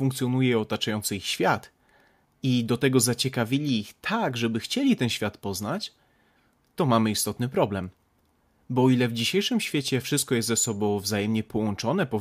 funkcjonuje otaczający ich świat i do tego zaciekawili ich tak, żeby chcieli ten świat poznać, to mamy istotny problem. Bo o ile w dzisiejszym świecie wszystko jest ze sobą wzajemnie połączone,